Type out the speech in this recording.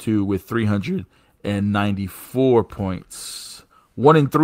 two with 394 points. One and